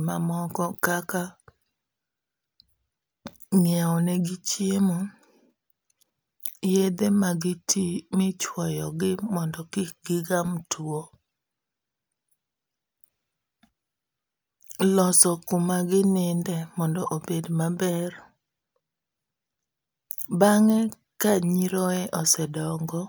ma moko kaka ng'iew ne gi chiemo, yedhe michuoyogi mondo kik gigam tuo, loso kuma gininde mondo obed maber. Bang'e ka nyiroye osedongo,